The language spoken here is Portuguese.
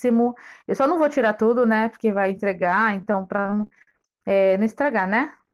Eu só não vou tirar tudo, né? Porque vai entregar, então, para não, é, não estragar, né?